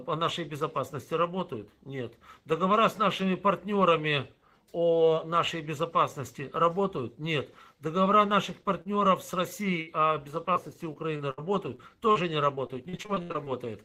о нашей безопасности работают? Нет. Договора с нашими партнерами о нашей безопасности работают? Нет. Договора наших партнеров с Россией о безопасности Украины работают? Тоже не работают. Ничего не работает.